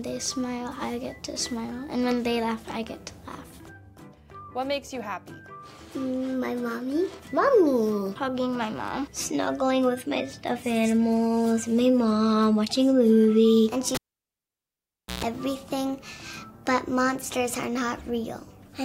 they smile, I get to smile. And when they laugh, I get to what makes you happy? My mommy. Mommy. Hugging my mom. Snuggling with my stuffed animals, my mom, watching a movie. And she everything but monsters are not real. My